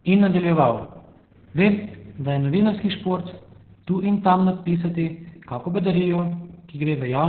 In nadaljeval: "Vem, da je 'novinarski šport' tu in tam napisati kako bedarijo, ki gre v